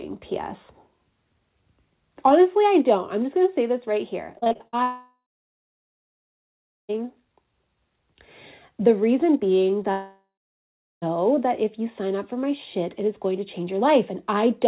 PS Honestly, I don't. I'm just going to say this right here. Like, I marketing. The reason being that know that if you sign up for my shit, it is going to change your life. And I